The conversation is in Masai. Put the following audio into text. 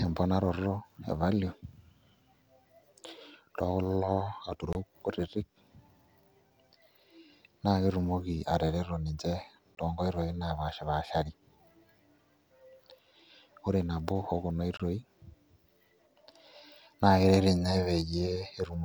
emponaroto evalue tookulo aturrok kutitik naa ketumoki atareto ninche tekuna oitooi naapashipaashari ore nabo okuna oitoi naa keret ninye peyie etumoki